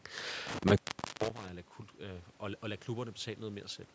at lade, øh, at, at lade klubberne betale noget mere selv.